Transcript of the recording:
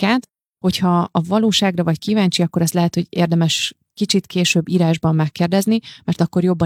Hogyha a valóságra vagy kíváncsi, akkor ezt lehet, hogy érdemes kicsit később írásban megkérdezni, mert akkor jobban